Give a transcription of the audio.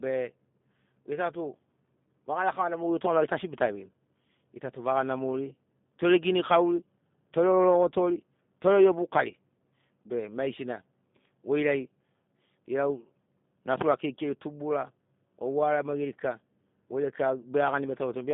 be gita tu vaga lakavana tugamagiri tu asi bita veini gita tu vaga namori tore ginikauri tore lologotori tore iobukari be maigesina goirai ilau natura keikeiri tubura o gwara maigeri kika goirai kika begea gani vetauvetauni